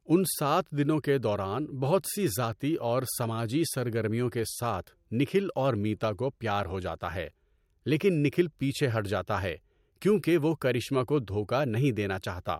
ان سات دنوں کے دوران بہت سی ذاتی اور سماجی سرگرمیوں کے ساتھ نکھل اور میتا کو پیار ہو جاتا ہے، لیکن نکھل پیچھے ہٹ جاتا ہے کیونکہ وہ کرشمہ کو دھوکہ نہیں دینا چاہتا۔